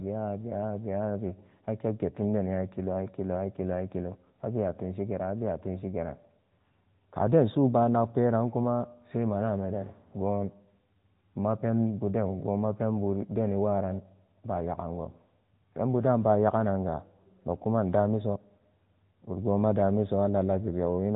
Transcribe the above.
ahabi ahabi ahabi akegetimdene hakkilo hakkilo hakkilo hakkilo abewa temshi geran abewa tunshi geran kadensuba nagperankuma sai maname den gonma penduden goma pendudeni waran banyagango penbuda bu nyaganan ga nukkuma indamiso but-goma dumiso alallabiwo inan